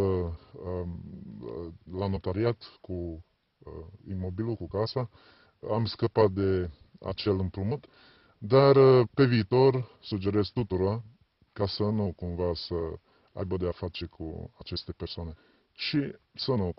uh, la notariat cu uh, imobilul, cu casa, am scăpat de acel împrumut, dar uh, pe viitor sugerez tuturor ca să nu cumva să aibă de a face cu aceste persoane și să nu